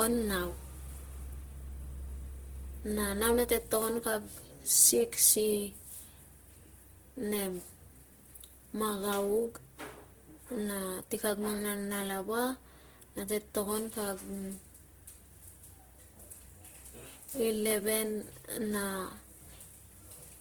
bon nau. Na nau nate togon kag six i nem magaug, na ti kag nana lava ate tokon kag eleven na